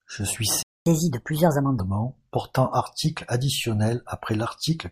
Je suis saisi de plusieurs amendements portant article additionnel après l’article